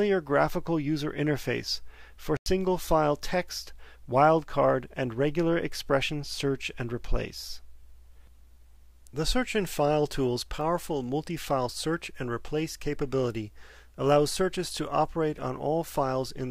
graphical user interface for single-file text, wildcard, and regular expression search and replace. The Search and File tool's powerful multi-file search and replace capability allows searches to operate on all files in